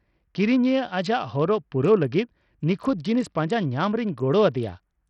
ᱠᱤᱨᱤᱧᱤᱭᱟᱹ ᱟᱡᱟᱜ ᱦᱚᱨᱚᱜ ᱯᱩᱨᱟᱣ ᱞᱟᱹᱜᱤᱫ ᱱᱤᱠᱷᱩᱛ ᱡᱤᱱᱤᱥ ᱯᱟᱸᱡᱟ ᱧᱟᱢ ᱨᱮᱧ ᱜᱚᱲᱚ ᱟᱫᱮᱭᱟ